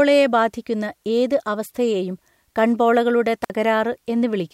ബാധിക്കുന്ന ഏത് അവസ്ഥയെയും കൺപോളകളുടെ തകരാറ് എന്ന് വിളിക്കുന്നു.